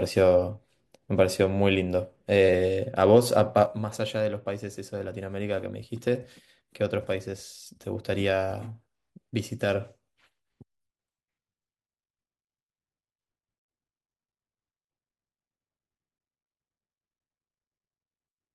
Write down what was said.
pareció, me pareció muy lindo. Eh, a vos, a pa- más allá de los países esos de Latinoamérica que me dijiste, ¿qué otros países te gustaría visitar?